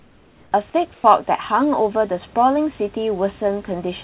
a thick fog that hung over the sprawling city worsen conditions